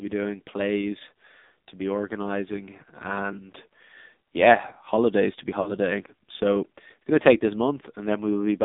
be doing, plays to be organizing, and yeah, holidays to be holidaying. So I'm going to take this month and then we will be